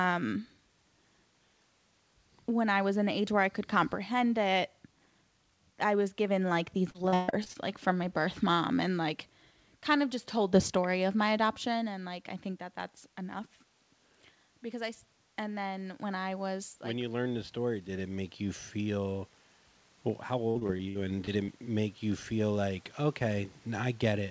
um when I was in the age where I could comprehend it, I was given like these letters, like from my birth mom, and like kind of just told the story of my adoption. And like, I think that that's enough because I, and then when I was like, when you learned the story, did it make you feel, well, how old were you? And did it make you feel like, okay, I get it.